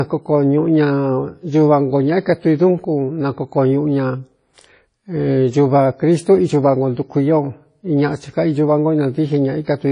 koko ñuꞌu ña ñuva ngoo ñāꞌ íkatui dúnkun na kooko ñuꞌu ña ñuvā cristu icuva ngontuku io i ñāꞌa tin ka icuva ngo inantíxin ña íkatui